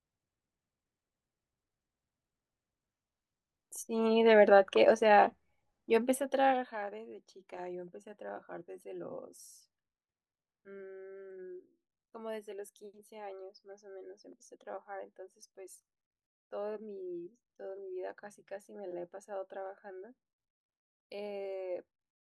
Sí, de verdad que, o sea, yo empecé a trabajar desde chica, yo empecé a trabajar desde los, mm, como desde los 15 años más o menos empecé a trabajar, entonces pues toda mi, toda mi vida casi casi me la he pasado trabajando. Eh,